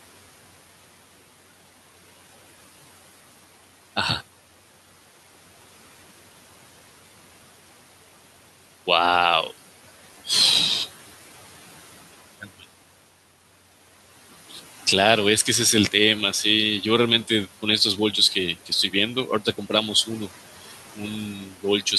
Ajá. Wow. Claro, es que ese es el tema, sí. Yo realmente con estos bolchos que, que estoy viendo, ahorita compramos uno, un bolcho